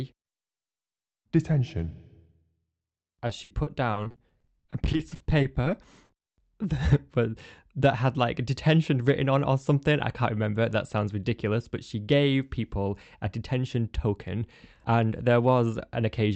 Detention, as she put down a piece of paper but that had like detention written on or something. I can't remember. That sounds ridiculous. But she gave people a detention token. And there was an occasion